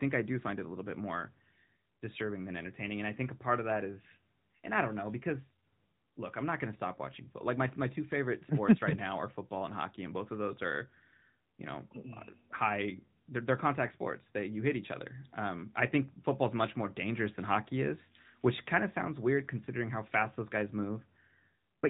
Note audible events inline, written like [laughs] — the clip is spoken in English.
think I do find it a little bit more disturbing than entertaining. And I think a part of that is, and I don't know, because look, I'm not going to stop watching football. Like my, my two favorite sports right [laughs] now are football and hockey, and both of those are, you know, high. They're, they're contact sports. They you hit each other. Um, I think football's much more dangerous than hockey is, which kind of sounds weird considering how fast those guys move. But